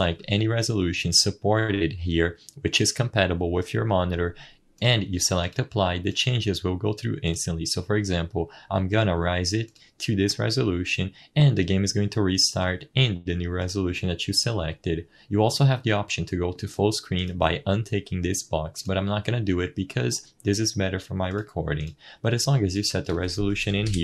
select any resolution supported here which is compatible with your monitor, and you select apply, the changes will go through instantly. So for example, I'm gonna rise it to this resolution and the game is going to restart in the new resolution that you selected. You also have the option to go to full screen by untaking this box, but I'm not gonna do it because this is better for my recording. But as long as you set the resolution in here,